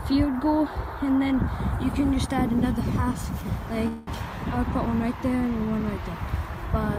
field goal and then you can just add another half. Like I would put one right there and one right there.